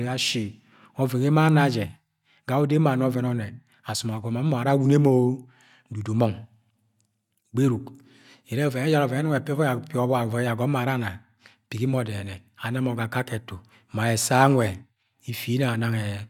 ashi o̱vẹn nwe̱ emo ana, emo ama ọvẹm onnẹ, asom agomo awuno emo dudu mọng. Gberuk ire ọvẹn e̱jara ọvẹn yẹ ẹnọng e̱voi apigi ọbọk agọmo mo ara ana, pigi mo̱ dẹne̱ne̱ ana mọ ga akekẹ ẹtu. Ma e̱se̱ nwe ifinang anangẹ